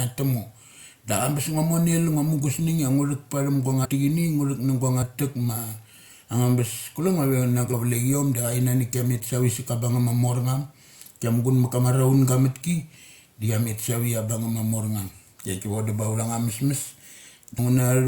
manatamngo. Da bes ngua monel ngua mugusnung ia ngu tek patham guang nga thateki ni, ngu thek na guang tek ma angabes. Kulengo ve nagol gua vlekiom dain anuk kia met sa vi sa ka bungngum ma morngum kia mugun ma ka ma araunga mutki da chia met sa vi ia bung ngum ma morngum. Ki ait ki vodum ba utha nga mesmes da ngu na thu